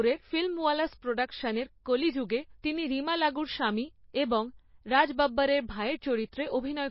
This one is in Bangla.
ফিল্মওয়ালাস প্রোডাকশনের কলিযুগে তিনি রীমা লাগুর স্বামী এবং রাজ বব্বরের ভাইয়ের চরিত্রে অভিনয়